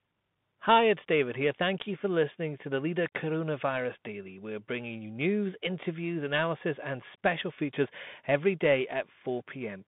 Hi, it's David here. Thank you for listening to the Leader Coronavirus Daily. We're bringing you news, interviews, analysis, and special features every day at 4 pm.